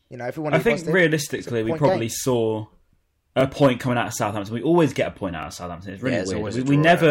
you know, if we want I think realistically, we probably game. saw a point coming out of Southampton. We always get a point out of Southampton. It's really yeah, it's weird. We, we, never